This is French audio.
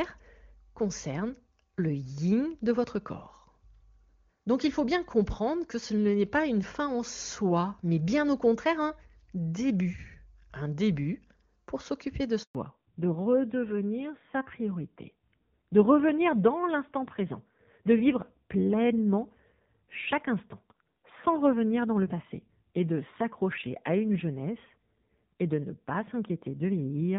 concernent le yin de votre corps. Donc il faut bien comprendre que ce n'est pas une fin en soi, mais bien au contraire un début. Un début pour s'occuper de soi de redevenir sa priorité, de revenir dans l'instant présent, de vivre pleinement chaque instant, sans revenir dans le passé, et de s'accrocher à une jeunesse, et de ne pas s'inquiéter de vieillir,